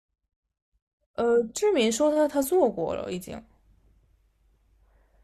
呃，志敏说他他做过了已经，